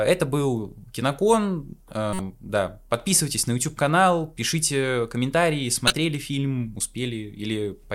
это был Кинокон. Э, да, подписывайтесь на YouTube канал, пишите комментарии, смотрели фильм, успели или